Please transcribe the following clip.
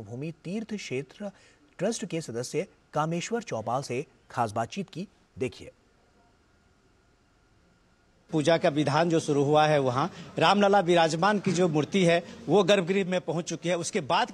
जन्मभूमि तीर्थ क्षेत्र ट्रस्ट के सदस्य कामेश्वर चौपाल से खास बातचीत की देखिए पूजा का विधान जो शुरू हुआ है वहाँ रामलला विराजमान की जो मूर्ति है वो गर्भगृह में पहुंच चुकी है उसके बाद